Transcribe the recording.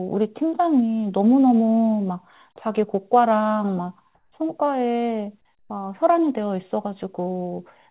우리 팀장이 너무너무 막 자기 고과랑 막 성과에 막 혈안이 되어 있어가지고